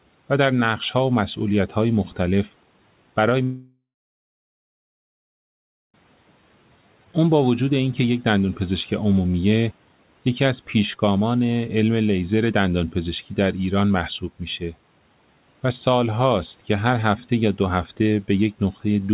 و در نقش ها و مسئولیت های مختلف برای اون با وجود اینکه یک دندون پزشک عمومیه یکی از پیشگامان علم لیزر دندان پزشکی در ایران محسوب میشه و هاست که هر هفته یا دو هفته به یک نقطه